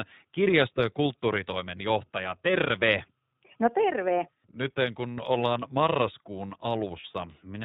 kirjasto- ja kulttuuritoimen johtaja. Terve! No terve! Nyt kun ollaan marraskuun alussa, minä